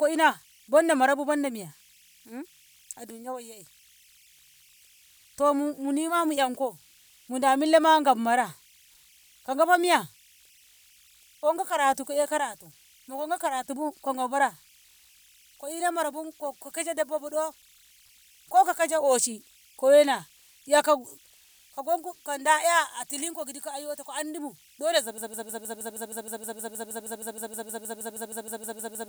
ko ina banda marabu banda miya a duniya wayye to munima mu yanko muda milla gaf mara ko gofa miya onko karatu ko e' karatu nagoko karatubu ko gau bara ko ina karatubu ko kaje dabbobi do ko ka kaja oshi kowena yako koganko koda 'ya a tilinko kiti ka'ayyoto ko andibu dole zamen damtiko